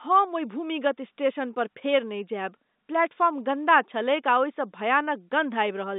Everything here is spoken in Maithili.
हम ओहि भूमिगत स्टेशनपर फेर नहि जायब। प्लेटफॉर्म गन्दा छलैक आ ओहिसँ भयानक गन्ध आबि रहल